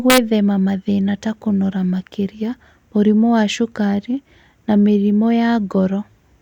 gwĩthema mathĩna ta kũnora makĩria, mũrimũ wa cukari, na mĩrimũ ya ngoro.